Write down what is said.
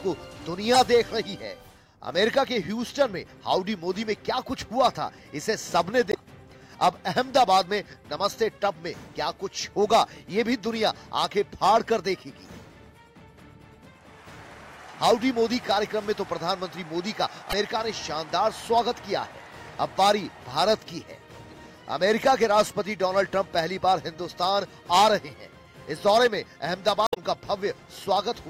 को दुनिया देख रही है अमेरिका के ह्यूस्टन में हाउडी मोदी में क्या कुछ हुआ था इसे सबने अब अहमदाबाद में नमस्ते टब में क्या कुछ होगा ये भी दुनिया आंखें फाड़ कर देखेगी हाउडी मोदी कार्यक्रम में तो प्रधानमंत्री मोदी का अमेरिका ने शानदार स्वागत किया है अब बारी भारत की है अमेरिका के राष्ट्रपति डोनाल्ड ट्रंप पहली बार हिंदुस्तान आ रहे हैं इस दौरे में अहमदाबाद उनका भव्य स्वागत